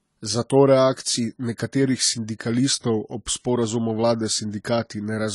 Zato reakcij nekaterih sindikalistov ob sporazumu vlade s sindikati ne